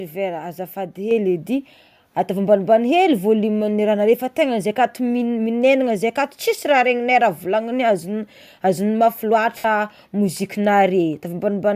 servera azafady hely edy ataovy ambanimbany hely volumen'ny rahanareo fa tegna zahay akato mi- mignenina zay akato tsisy regninay raha volagninay azony azony mafy loatra mozikinare, ataovy ambanimbany